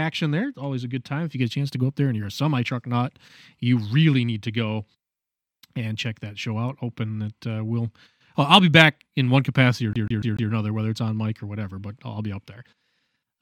action there. always a good time. If you get a chance to go up there and you're a semi truck not, you really need to go and check that show out. Open that uh, will. I'll be back in one capacity or another, whether it's on mic or whatever, but I'll be up there.